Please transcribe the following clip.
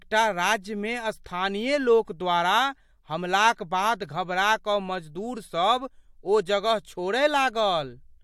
एकटा राज्यमे स्थानीय लोक द्वारा हमलाक बाद घबरा कऽ मजदूरसब ओ जगह छोड़य लागल।